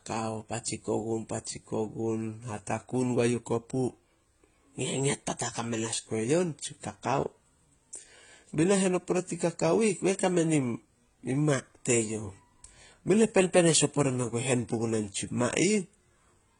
kakao, patsik ogun- patsik ogun, hatakun guai youh kopu, ngenget patak hamanas gue youh nitsi kakao. Be nahen o pore tin kakao ih, be kame nin- in ma teyouh. Be na penpenes o pore men gun e hen puguna nitsi ma ih.